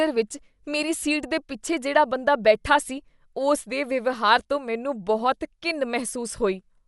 ਵਿੱਚ ਮੇਰੀ ਸੀਟ ਦੇ ਪਿੱਛੇ ਜਿਹੜਾ ਬੰਦਾ ਬੈਠਾ ਸੀ ਉਸ ਦੇ ਵਿਵਹਾਰ ਤੋਂ ਮੈਨੂੰ ਬਹੁਤ ਘਿਣ ਮਹਿਸੂਸ ਹੋਈ ।